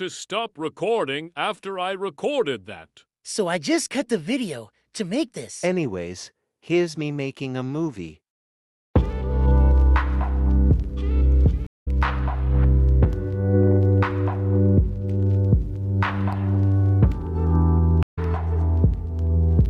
to stop recording after I recorded that. So I just cut the video to make this. Anyways, here's me making a movie.